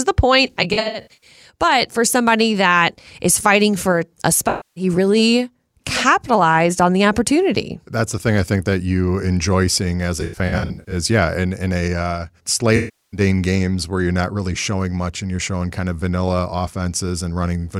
the point. I get it. But for somebody that is fighting for a spot, he really capitalized on the opportunity. That's the thing I think that you enjoy seeing as a fan is yeah, in in a uh, slate mundane games where you're not really showing much and you're showing kind of vanilla offenses and running